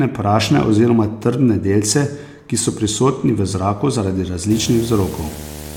prašne oziroma trdne delce, ki so prisotni v zraku zaradi različnih vzrokov.